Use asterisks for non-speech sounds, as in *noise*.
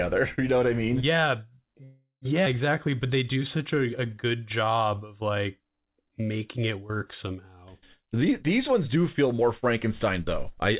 together. *laughs* You know what I mean? Yeah, yeah, exactly. But they do such a, a good job of like making it work somehow. The, these ones do feel more Frankenstein, though. I,